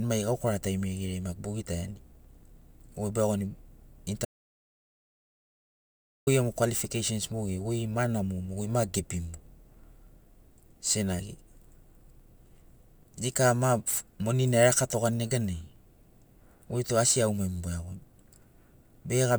mai gaukara tarimari geriai maki bogitaiani goi boiagoni intaviu goi gemu kwalifikeisins mogeri goi ma namomu goi ma gebimu senagi deikara ma monina erakatogani neganai goi tu asi iaunega ta bege